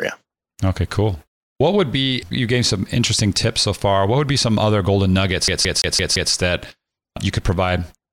area. Okay, cool. What would be, you gave some interesting tips so far. What would be some other golden nuggets that you could provide?